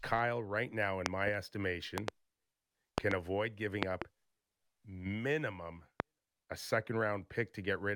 Kyle, right now, in my estimation, can avoid giving up minimum a second round pick to get rid